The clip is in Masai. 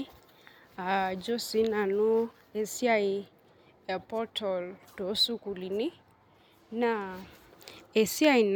ajo na sinanu esiai e portal tosukulini na esiai